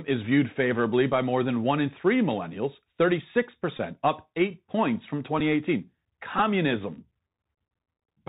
is viewed favorably by more than one in three millennials, 36%, up eight points from 2018. Communism